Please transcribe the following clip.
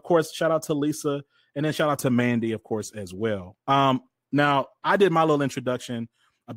course, shout out to Lisa. And then shout out to Mandy, of course, as well. Um, now, I did my little introduction